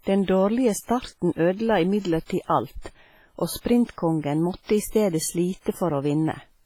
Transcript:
Den dårlige starten ødela imidlertid alt, og sprintkongen måtte i stedet slite for å vinne.